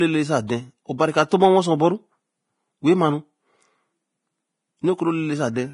le le se tan̄n, obari ka to ma or wen se boru wen maru, enu re ke re